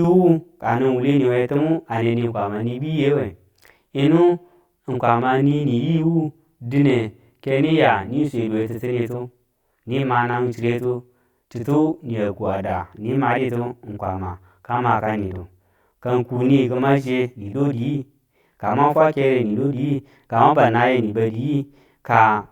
yiwu ka nang wuwule niye we timu a ne niwu kwama nibu yiyewe, yinu kwama niniyiwu dine keniya nin swedu we titinitu nin ma nangin chiretu chitu niyang ku a da ni maditu ng kwama ka makanidu, kang ku ni kima chiye, ni dodi yi, kamwan fwa kere ni dodi yi, kamwan bau naye ni badi yi, ka